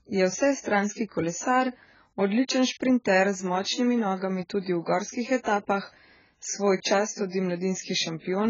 Je vsestranski kolesar, odličen šprinter z močnimi nogami tudi v gorskih etapah, svojčas tudi mladinski šampion